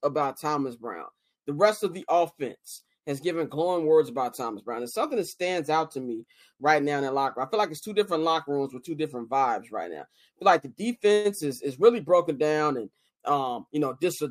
about Thomas Brown. The rest of the offense has given glowing words about Thomas Brown. It's something that stands out to me right now in that locker room. I feel like it's two different locker rooms with two different vibes right now. I feel like the defense is, is really broken down and um, you know, dis-